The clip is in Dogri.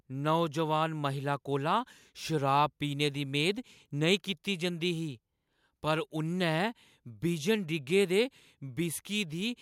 नौजोआन महिला कोला शराब पीने दी मेद नेईं कीती जंदी ही, पर उʼन्नै बिजन डिग्गे दे व्हिस्की दी